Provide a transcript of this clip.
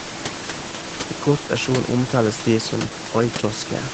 I kort versjon omtales de som oi-kiosker.